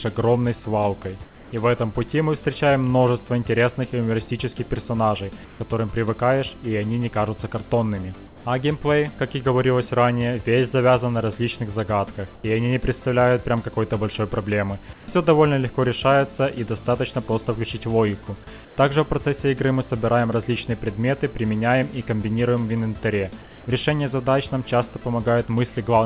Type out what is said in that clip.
огромной свалкой – и в этом пути мы встречаем множество интересных и юмористических персонажей, к которым привыкаешь, и они не кажутся картонными. А геймплей, как и говорилось ранее, весь завязан на различных загадках, и они не представляют прям какой-то большой проблемы. Все довольно легко решается и достаточно просто включить логику. Также в процессе игры мы собираем различные предметы, применяем и комбинируем в инвентаре. В решении задач нам часто помогают мысли главного